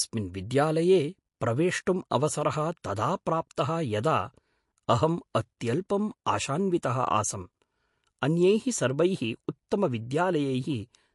अस्मिन् विद्यालये प्रवेष्टुम् अवसरः तदा प्राप्तः यदा अहम् अत्यल्पम् आशान्वितः आसम्, अन्यैः सर्वैः उत्तमविद्यालयैः